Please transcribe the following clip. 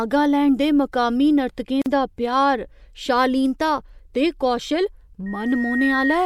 नागालैंड दे मकामी नर्तकें दा प्यार, शालीनता ते कौशल मनमोह्ने आह्‌ला